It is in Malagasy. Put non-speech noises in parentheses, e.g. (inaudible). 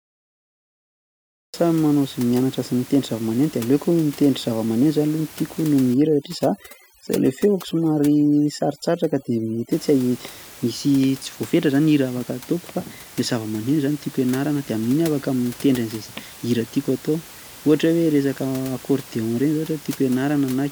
sa manao s- mianatra s- mitendry zavamaneno de aleoko mitendry zavamaneno zany loha no tiako noho ny mihira satria za zay le feoko somary sarotsarotra ka de mety hoe tsy hay misy tsy voafetra zany ny hira afaka ataoko fa ny zavamaneno zany no tiako ianarana de amin'iny aho afaka mitendry an'zay s- (noise) hira tiako atao, ohatra hoe resaka accordéon reny zao ohatra tiako ianarana na